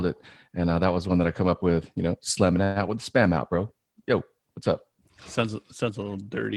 it. And uh, that was one that I come up with, you know, slamming out with the spam out, bro. Yo, what's up? Sounds sounds a little dirty.